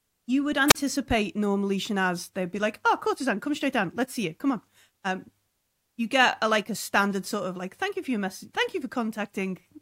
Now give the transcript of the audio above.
you would anticipate normally Shanaz, they'd be like, oh, courtesan, come straight down. Let's see you. Come on. Um, you get a, like a standard sort of like, thank you for your message. Thank you for contacting